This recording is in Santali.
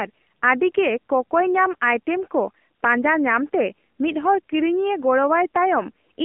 ᱟᱹᱰᱤᱜᱮ ᱠᱚᱠᱚᱭ ᱧᱟᱢ ᱟᱭᱴᱮᱢ ᱠᱚ ᱯᱟᱸᱡᱟ ᱧᱟᱢᱛᱮ ᱢᱤᱫᱦᱚᱲ ᱠᱤᱨᱤᱧᱤᱭᱟᱹ ᱜᱚᱲᱚᱣᱟᱭ ᱛᱟᱭᱚᱢ,